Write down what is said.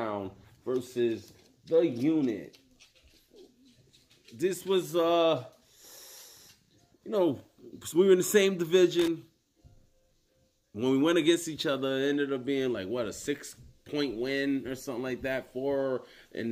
versus the unit. This was uh you know, we were in the same division. When we went against each other, it ended up being like what a six point win or something like that for in